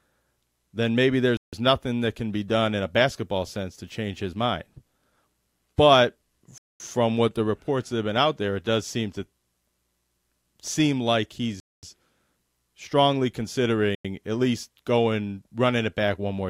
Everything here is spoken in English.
then maybe there's nothing that can be done in a basketball sense to change his mind. But from what the reports that have been out there, it does seem to seem like he's strongly considering at least going running it back one more